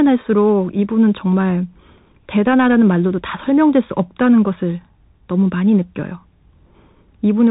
할수록 이분은 정말 대단하다는 말로도 다 설명될 수 없다는 것을 너무 많이 느껴요. 이분을